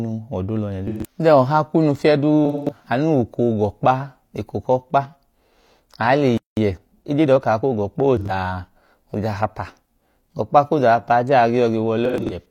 Dẹn ọha kunu fiyẹ duu a, anu wẹ eko ooga ọkpa a. Aa le yẹ, e ge dọọ ka, aa koo ga ọkpa oje ahapa. Ọkpa ku oje ahapa a, a jen aa gee yọi wa ọlẹ oje ẹpa,